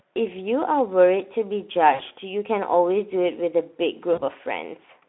if you are worried to be judged you can always do IT with A big group of friends